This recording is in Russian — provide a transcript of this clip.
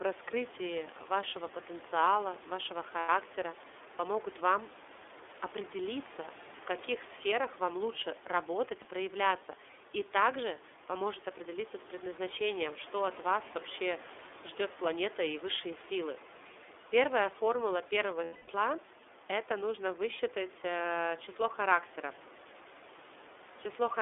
раскрытии вашего потенциала, вашего характера, помогут вам определиться, в каких сферах вам лучше работать, проявляться, и также поможет определиться с предназначением, что от вас вообще ждет планета и высшие силы. Первая формула первого числа это нужно высчитать э, число характера. Число